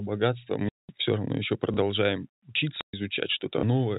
богатство, все равно еще продолжаем учиться, изучать что-то новое,